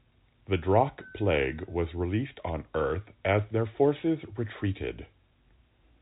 The Drakh Plague was released on Earth as their forces retreated.